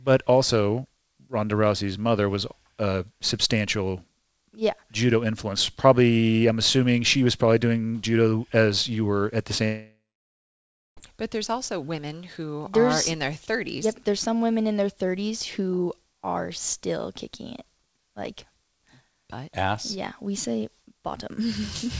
But also, Ronda Rousey's mother was a substantial yeah. judo influence. Probably, I'm assuming she was probably doing judo as you were at the same But there's also women who there's, are in their 30s. Yep, there's some women in their 30s who are still kicking it. Like butt ass. Yeah, we say bottom.